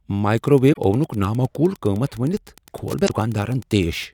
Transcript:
Microwave آوٕنک نا معقول قیمت ونِتھ کھول مےٚ دکاندارن طیش۔